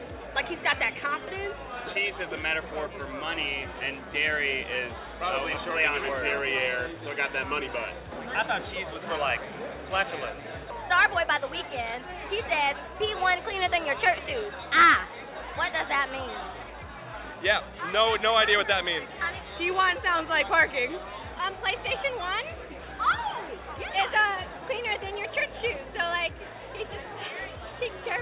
Like he's got that confidence. Cheese is a metaphor for money, and dairy is probably a on a derriere. So I got that money bun. I thought cheese was for like flatulence. Starboy by the Weeknd, he says P1 cleaner than your church shoes. Ah, what does that mean? Yeah, no, no idea what that means. P1 sounds like parking. Um, PlayStation One. Oh, yeah. is a